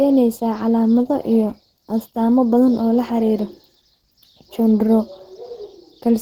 keenaysaa calaamado iyo astaamo badan oo la xidhiidha chondrocalcinosika